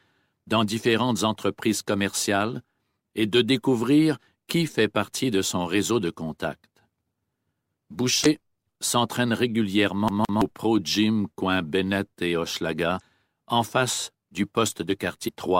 dans différentes entreprises commerciales et de découvrir qui fait partie de son réseau de contacts. Boucher s'entraîne régulièrement au Pro Gym Coin Bennett et Hochelaga, en face du poste de quartier 23,